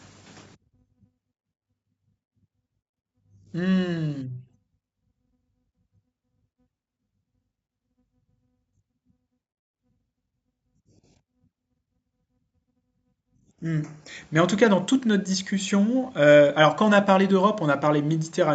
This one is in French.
Hmm, hmm. Mais en tout cas, dans toute notre discussion, euh, alors quand on a parlé d'Europe, on a parlé Méditerranée.